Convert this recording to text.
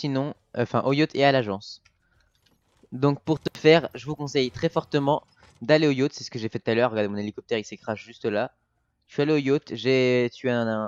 sinon, enfin au yacht et à l'agence. Donc pour te faire, je vous conseille très fortement d'aller au yacht, c'est ce que j'ai fait tout à l'heure, regardez mon hélicoptère il s'écrase juste là. Je suis allé au yacht, j'ai tué un,